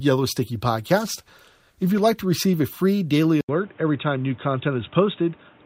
Yellow Sticky Podcast. If you'd like to receive a free daily alert every time new content is posted, just go